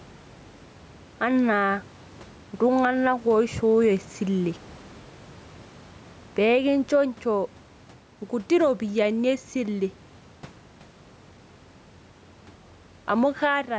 enaa iltung`anak oishooyo esile. Pee kinchoncho nkuti ropiyiani esile amu kaata